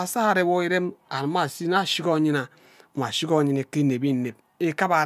asasa ayo are ghe irem agima ashine ashi ghe onyina ido ashi ghe onina ke ineb ineb ike aba